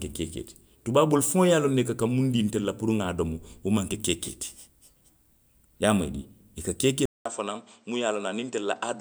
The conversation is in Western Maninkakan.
ke keekee ti. Tubaaboolu faŋo ye a loŋ ne ko i ka muŋ dii ntelu la puru nŋa domo. wo maŋ ke keekee ti. I ye a moyi. I ka keekeelu taa fanaŋ, munnu ye a loŋ aniŋ ntelu la